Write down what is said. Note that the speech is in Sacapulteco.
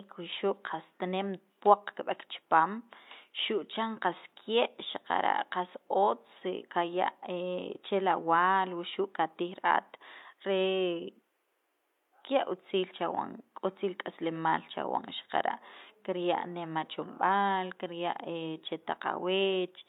wuxu' qast nem puwaq kib'eek chipaam xu' chan qas ke' xaqara' qas otz kaya' che la waal wuxu' qatij ra'at re kirya' otziil chawan, otziil k'aslemaal chawan xaqara' kirya' nem achomb'aal, kirya' chetaq aweech